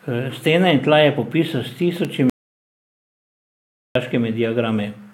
Stene in tla je popisal s tisočimi čudaškimi diagrami.